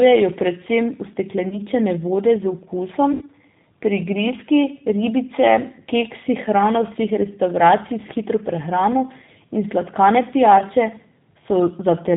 predvsem ustekleničene vode z okusom, prigrizki, ribice, keksi, hrana vseh restavracij s hitro prehrano in sladkane pijače, so za